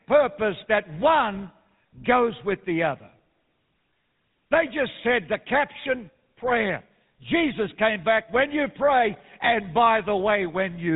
purpose that one goes with the other. They just said the caption prayer. Jesus came back when you pray, and by the way, when